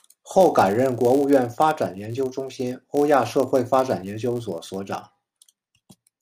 后改任国务院发展研究中心欧亚社会发展研究所所长。